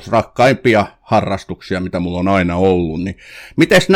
rakkaimpia harrastuksia, mitä mulla on aina ollut. Niin, mites nämä